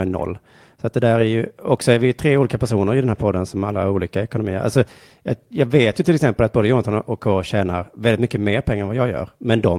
jag noll. Så att det där är ju, också är vi ju tre olika personer i den här podden som alla har olika ekonomier. Alltså, jag, jag vet ju till exempel att både Jonathan och K tjänar väldigt mycket mer pengar än vad jag gör, men